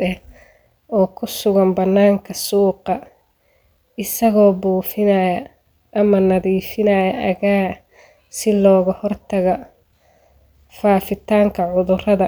eh oo kusugan bananka suqa isago bufinaya ama nadifinaya agaa si logahortago fafitanka cudurada